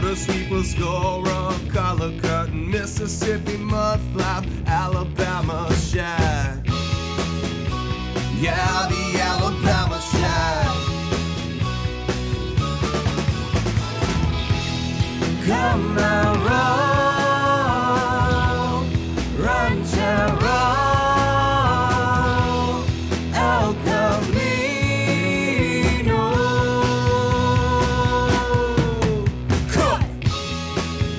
sweeper, score run, collar curtain, Mississippi mud flap, Alabama shag. Yeah, come run Cut,